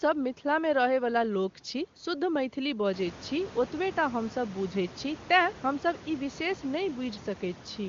मिथिलामे रहय वला लोक छी, शुद्ध मैथिली बजैत छी, ओतबे टा हमसब बुझैत छी तैँ हमसब ई विशेष नहि बुझि सकैत छी।